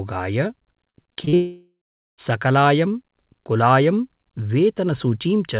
केवलं सकलायं, कुलायं, वेतनसूचीं